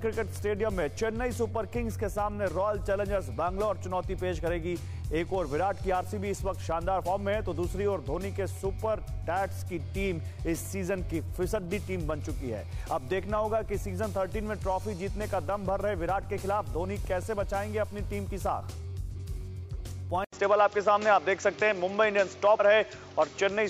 cricket stadium में Chennai super Kings के सामने रॉयल चैलेंजर्स बैंगलोर चुनौती पेश करेगी एक और विराट की आरसीबी इस वक्त शानदार फॉर्म में है तो दूसरी ओर धोनी के सुपर टैट्स की टीम इस सीजन की फिसड्डी टीम बन चुकी है अब देखना होगा कि सीजन 13 में ट्रॉफी जीतने का दम भर रहे विराट के खिलाफ धोनी कैसे बचाएंगे अपनी टीम की साख पॉइंट टेबल आपके सामने आप देख सकते हैं मुंबई इंडियंस टॉप पर है और चेन्नई